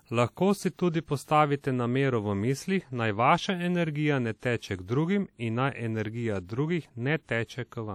Lahko si tudi postavite namero v mislih, naj vaša energija ne teče k drugim in naj energija drugih ne teče k